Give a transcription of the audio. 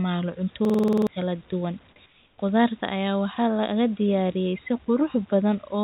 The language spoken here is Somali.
cunooyinka kala duban, qudarta ayaa waxaa laga diyaariye si qurux badan oo